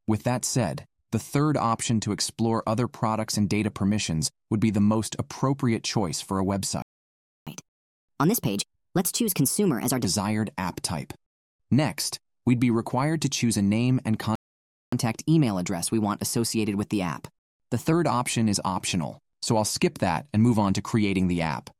with that said, the third option to explore other products and data permissions would be the most appropriate choice for a website. On this page, let's choose consumer as our desired app type. Next, we'd be required to choose a name and contact email address we want associated with the app. The third option is optional, so I'll skip that and move on to creating the app,